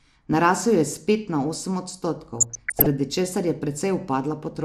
Narasel je s pet na osem odstotkov, zaradi česar je precej upadla